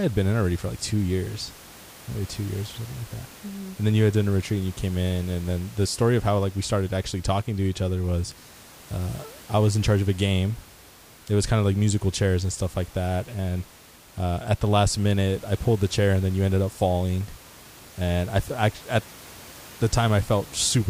had been in already for like two years, maybe two years or something like that. Mm-hmm. And then you had done a retreat and you came in. And then the story of how like we started actually talking to each other was uh, I was in charge of a game. It was kind of like musical chairs and stuff like that. And uh, at the last minute, I pulled the chair and then you ended up falling. And I, f- I at the time I felt super